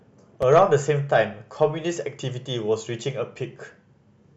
around the same time communist activity was reaching a peak